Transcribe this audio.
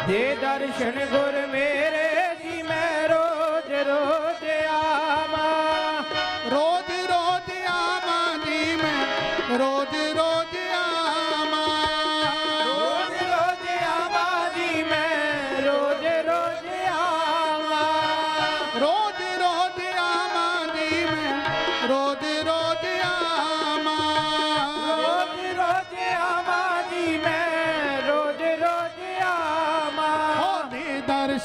ਏ ਦਰਸ਼ਨ ਗੁਰ ਮੇਰੇ ਜੀ ਮੈਂ ਰੋਜ ਰੋਜ ਆਵਾਂ ਰੋਜ ਰੋਜ ਆਵਾਂ ਜੀ ਮੈਂ ਰੋਜ ਰੋਜ ਰੋਜ ਰੋਜ ਆਮਾ ਰੋਜ ਰੋਜ ਆਮਾ ਜੀ ਮੈਂ ਰੋਜ ਰੋਜ ਆਮਾ ਹੋ ਦੇ ਦਰਸ਼ਨ